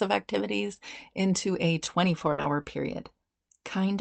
of activities into a 24 hour period. Kinda